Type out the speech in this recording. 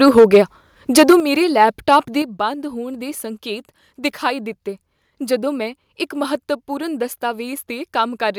ਹੋ ਗਿਆ ਜਦੋਂ ਮੇਰੇ ਲੈਪਟਾਪ ਦੇ ਬੰਦ ਹੋਣ ਦੇ ਸੰਕੇਤ ਦਿਖਾਈ ਦਿੱਤੇ ਜਦੋਂ ਮੈਂ ਇੱਕ ਮਹੱਤਵਪੂਰਨ ਦਸਤਾਵੇਜ਼ 'ਤੇ ਕੰਮ ਕਰ